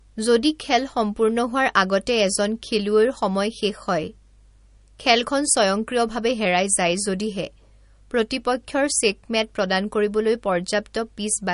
যদি খেল সম্পূৰ্ণ হোৱাৰ আগতে এজন খেলুৱৈৰ সময় শেষ হয়, খেলখন স্বয়ংক্ৰিয়ভাৱে হেৰাই যায় যদিহে প্ৰতিপক্ষৰ চেকমেট প্ৰদান কৰিবলৈ পৰ্যাপ্ত পিচ